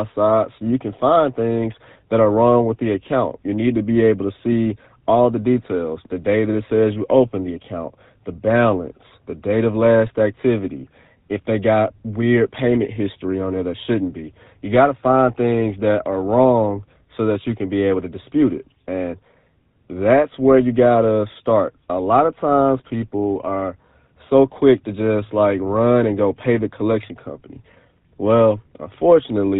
side so you can find things that are wrong with the account. You need to be able to see all the details the day that it says you open the account, the balance, the date of last activity, if they got weird payment history on there that shouldn't be. You got to find things that are wrong so that you can be able to dispute it. And that's where you got to start. A lot of times people are so quick to just like run and go pay the collection company. Well, unfortunately,